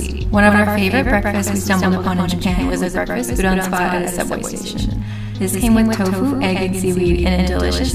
USD. One of our favorite breakfasts we stumbled upon in Japan was a breakfast udon spot at a subway station. This came with tofu, egg, and seaweed in a delicious